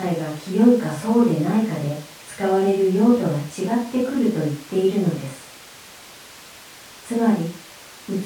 体が清いかそうでないかで使われる用途が違ってくると言っているのです。つまり、